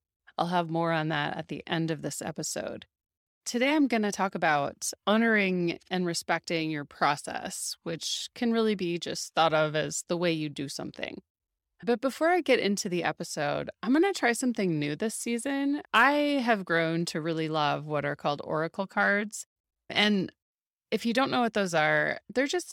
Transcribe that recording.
I'll have more on that at the end of this episode. Today, I'm going to talk about honoring and respecting your process, which can really be just thought of as the way you do something. But before I get into the episode, I'm going to try something new this season. I have grown to really love what are called oracle cards. And if you don't know what those are, they're just